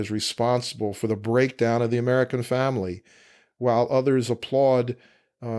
is responsible for the breakdown of the American family, while others applaud